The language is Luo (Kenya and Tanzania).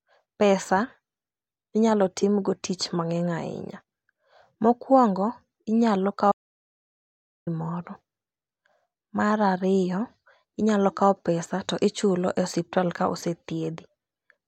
Pesa inyalo tim go tich mang'eny ainya. Mokuongo inyalo kao gimoro. Mar ariyo inyalo kao pesa to ichulo e osiptal kaosethiedhi.